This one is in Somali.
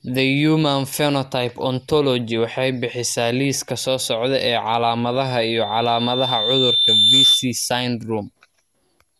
The Human Phenotype Ontology waxay bixisaa liiska soo socda ee calaamadaha iyo calaamadaha cudurka Vici syndrome.